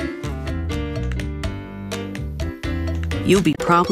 You'll be promptly